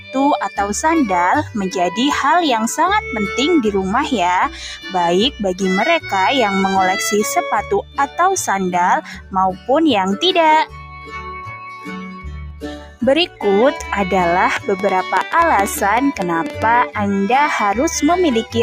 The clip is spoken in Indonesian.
atau sandal menjadi hal yang sangat penting di rumah ya, baik bagi mereka yang mengoleksi sepatu atau sandal maupun yang tidak. Berikut adalah beberapa alasan kenapa Anda harus memiliki